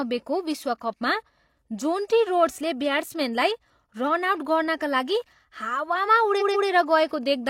विश्वकपमा Jonty रोड्सले ब्याट्सम्यानलाई run out गर्नाका लागि हावामा उडेर गएको देख्दा